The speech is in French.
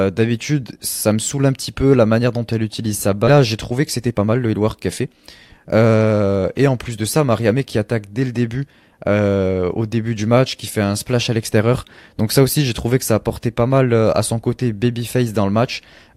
d'habitude, ça me saoule un petit peu la manière dont elle utilise sa batte là, j'ai trouvé que c'était pas mal le Hillwork qu'elle euh, fait. et en plus de ça, Mariame qui attaque dès le début, euh, au début du match, qui fait un splash à l'extérieur. Donc ça aussi, j'ai trouvé que ça apportait pas mal à son côté babyface dans le match,